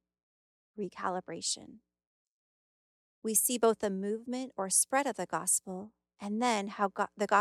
recalibration we see both the movement or spread of the gospel and then how go- the